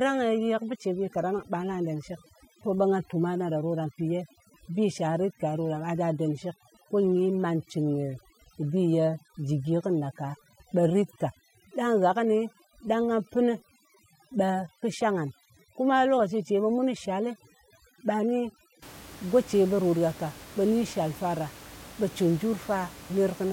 rang-e? Yi yak bɨ ce nyɨ ka rang-e? Ɓà nla dèn shɨk. To ɓe nga tù mana ɗa ɗo, mpì ye bi shal rit ka ɗo ɗa. Ɓa da den shɨk, ko nyi man cɨn kɨ, kɨ bi ye jɨ gyi kɨnɨ ɗa ka be rit ka. Ɗang gha kɨni ɗang nga pɨn, ɓe kɨ shang ngan. Kuma lokaci ce ɓe mun kɨ shalɨ, ɓa ni, go ce ɓe ròt ghà ka, ɓe ni shal fa ɗa, ɓe cɨn jur fa ner kɨnɨ,